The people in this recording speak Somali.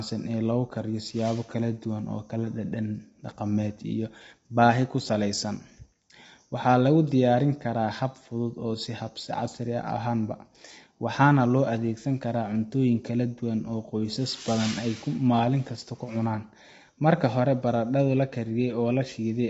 caansan oo loo kariyo siyaabo kala duwan oo kala dhadhan, dhaqameed, iyo baahi ku saleysan. Waxaa lagu diyaarin karaa hab fudud iyo hab casri ahba, waxaana loo adeegsan karaa cuntooyin kala duwan oo qoysas badani ay maalin kasta cunaan. Marka hore, baradho la kariyey oo la shiiday